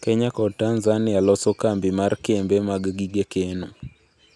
Kenya kod Tanzania loso kambi mar kembe mag gige keno